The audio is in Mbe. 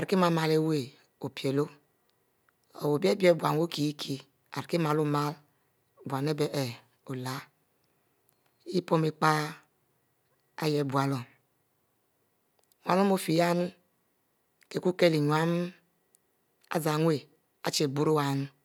ari kue mamc ayeh opielo leh wie be lebicle bon okie-kich ari kue malemale opicho, ari kie male bom ari bie olakie pom ikpo bluoni nuulon opie yah imu akie-keele innu zan wu chic biuno leeh oma iboro wnu.,